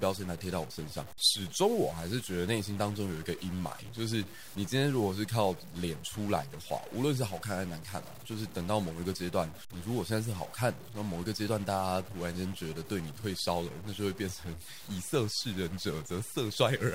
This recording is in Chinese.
标签来贴到我身上，始终我还是觉得内心当中有一个阴霾，就是你今天如果是靠脸出来的话，无论是好看还是难看啊，就是等到某一个阶段，你如果现在是好看的，那某一个阶段大家突然间觉得对你退烧了，那就会变成以色事人者，则色衰而